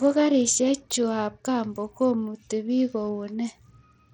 karisiek chu ab kambok komiti biik koune?